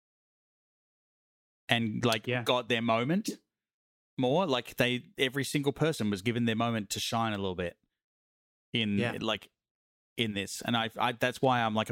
got fleshed out more, and like yeah. got their moment more. Like they every single person was given their moment to shine a little bit in yeah. like in this, and I, I that's why I'm like